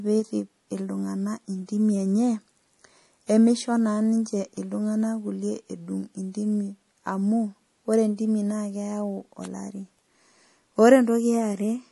perip iltunganak intimi enye pemisho naa ninche iltunganak kulie edung intimi amu ore ntimi naa keyau olari . Ore entoki eare